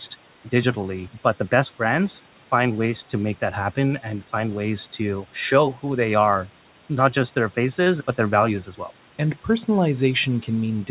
digitally. But the best brands find ways to make that happen and find ways to show who they are, not just their faces, but their values as well. And personalization can mean